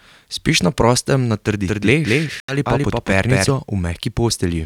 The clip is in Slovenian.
Spiš na prostem na trdih tleh ali pa pod pernico v mehki postelji?